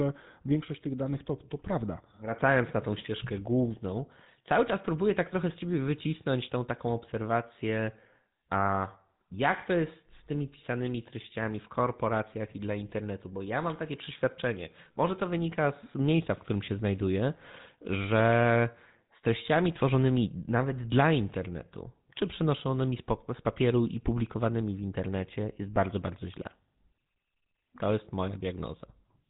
że większość tych danych to, to prawda. Wracając na tą ścieżkę główną, cały czas próbuję tak trochę z ciebie wycisnąć tą taką obserwację, a jak to jest z tymi pisanymi treściami w korporacjach i dla internetu, bo ja mam takie przeświadczenie, może to wynika z miejsca, w którym się znajduję, że z treściami tworzonymi nawet dla internetu, czy przenoszonymi z papieru i publikowanymi w internecie, jest bardzo, bardzo źle. To jest moja diagnoza.